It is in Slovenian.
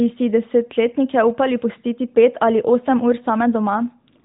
Bi si desetletnike upali pustiti pet ali osem ur same doma?